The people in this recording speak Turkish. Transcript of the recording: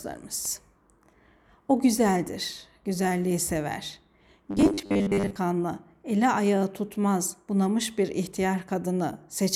dostlarımız. O güzeldir, güzelliği sever. Genç bir delikanlı ele ayağı tutmaz, bunamış bir ihtiyar kadını seçer